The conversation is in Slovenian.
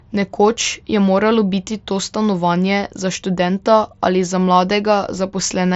Nekoč je moralo biti to stanovanje za študenta ali za mladega zaposlenega